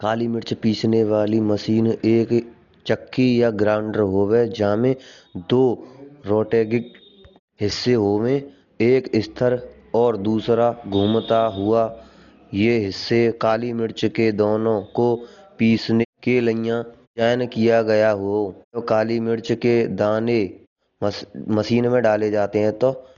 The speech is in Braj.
कालीमिर्च पीसने वाली मशीन एक चक्की या ग्रैंडर होवे, जमें दो रोटरेटिक हिस्से होवे। एक इस्तर और दूसरा घूमता हुआ। ये हिस्से कालीमिर्च के दानों को पीसने के लिए चयन किया गया हो तो काली मिर्च के दाने मशीन में डाले जाते हैं तो